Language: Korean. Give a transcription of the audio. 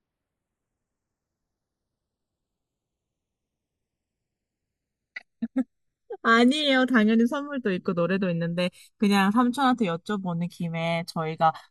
아니에요. 당연히 선물도 있고 노래도 있는데 그냥 삼촌한테 여쭤보는 김에 저희가